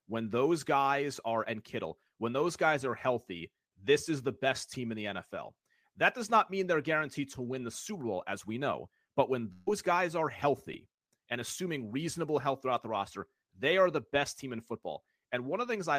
when those guys are, and Kittle, when those guys are healthy, this is the best team in the NFL. That does not mean they're guaranteed to win the Super Bowl, as we know. But when those guys are healthy and assuming reasonable health throughout the roster, they are the best team in football. And one of the things I